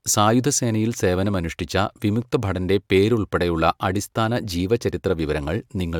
സായുധ സേനയിൽ സേവനമനുഷ്ഠിച്ച വിമുക്തഭടന്റെ പേര് ഉൾപ്പെടെയുള്ള അടിസ്ഥാന ജീവചരിത്ര വിവരങ്ങൾ